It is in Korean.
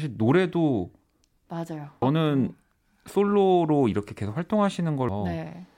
거예요. 사실 노래도 맞아요. 저는 음. 솔로로 이렇게 계속 활동하시는 걸 네.